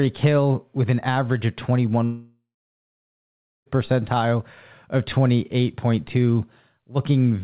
Hill with an average of 21.2 percentile of 28.2 looking